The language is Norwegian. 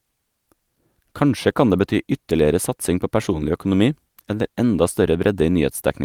Kanskje kan det bety ytterligere satsing på personlig økonomi, eller enda større bredde i nyhetsdekningen.